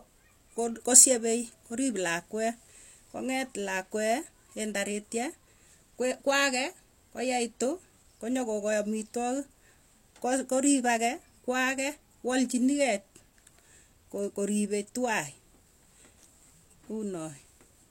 kosyepe korip lakwee. Kong'et lakwee en taritwe kwaa agee koyaitu konyagokoi amityogik, korip age kowalchinigei koripe twai kounoe.